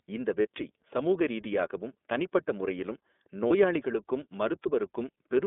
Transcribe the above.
'இந்த வெற்றி சமூக ரீதியாகவும், தனிப்பட்ட முறையிலும், நோயாளிகளுக்கும், மருத்துவருக்கும் பெரும்